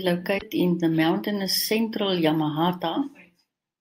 located in mountainous central Yamagata,